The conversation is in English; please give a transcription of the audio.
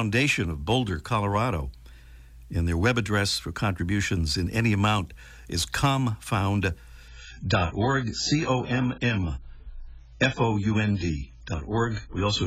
Foundation of Boulder, Colorado. And their web address for contributions in any amount is comfound.org, C O M M F O U N D.org. We also